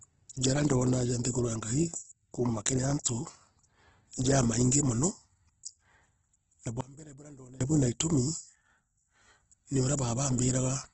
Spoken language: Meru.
jariandona ja nthiguru e ngai kuuma antu i jaamangi mono na bwambere buria ndoonere bwina itumi ni urea baaba aambiraga